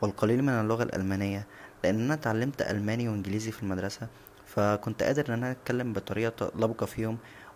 و القليل ن اللغه الالمانيه لان انا اتعلمت المانى و انجليزى فى المدرسه فا كنت قادر ان انا اتكلم بطريقه لبقه فيهم